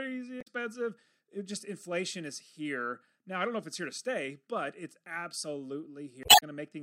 expensive. It just inflation is here. Now, I don't know if it's here to stay, but it's absolutely here, going to make things